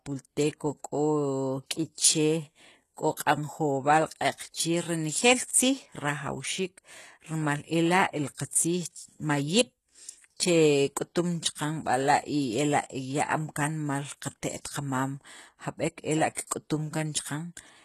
sakapulteko, k'o k'iche', k'o q'anjob'al, q'eqchi' renjeel tziij rajawxiik, rimal ela' li qatziij mayiib' che k'utum chaqan b'ala' y ela' ya'm kaan mal qate't qamam jab'ek, ela' k'utum kaan chaqan,